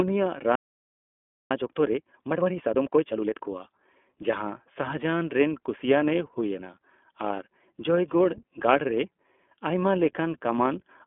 ᱩᱱᱤᱭᱟᱜ ᱨᱟᱡᱽᱚᱠᱛᱚᱨᱮ, ᱢᱟᱲᱳᱭᱟᱨᱤ ᱥᱟᱫᱚᱢ ᱠᱚ ᱪᱟᱹᱞᱩ ᱞᱮᱫ ᱠᱚᱣᱟ, ᱡᱟᱦᱟᱸ ᱥᱟᱦᱟᱡᱟᱱ ᱨᱮᱱ ᱠᱩᱥᱤᱭᱟᱱ ᱮ ᱦᱩᱭ ᱮᱱᱟ ᱟᱨ ᱡᱚᱭᱜᱚᱲ ᱜᱟᱲ ᱨᱮ ᱟᱭᱢᱟ ᱞᱮᱠᱟᱱ ᱠᱟᱢᱟᱱ